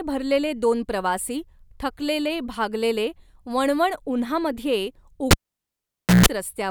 भरलेले दोन प्रवासी, थकलेले, भागलेले, वणवण उन्हामध्ये रस्त्यावरून